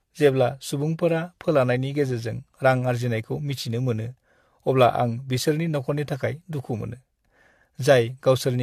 जेब्ला सुबुंफोरा फोलानायनि गेजेरजों रां आरजिनायखौ मिथिनो मोनो, अब्ला आं बिसोरनि नखरनि थाखाय दुखु मोनो, जाय गावसोरनि